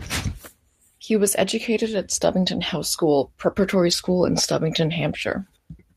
He was educated at Stubbington House School, preparatory school in Stubbington, Hampshire.